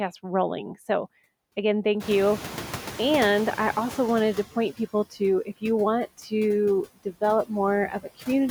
rolling. So, again, thank you. And I also wanted to point people to if you want to develop more of a community